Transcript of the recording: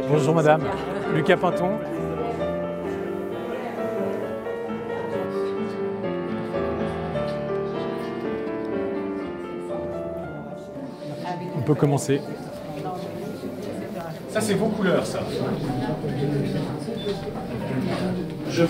Bonjour madame, Lucas Pinton, peut commencer. Ça, c'est vos couleurs, ça. Je